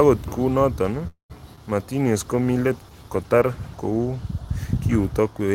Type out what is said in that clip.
Akot kunatok, Martinez komi let kotare koiuto